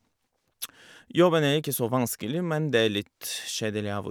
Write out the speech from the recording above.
Jobben er ikke så vanskelig, men det er litt kjedelig av